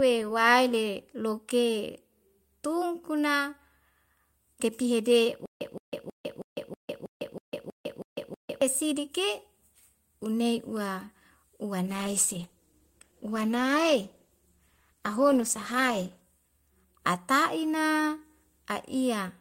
we wae le loke tungku na kepihede esidike unei uwa uwanai sep uwanae ahono sahae ata'ina a'iya